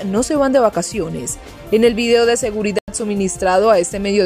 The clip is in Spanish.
no se van de vacaciones. En el video de seguridad suministrado a este medio